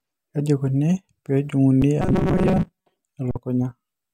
kaji ikoni pee ejung'uni ena moyian elukunya?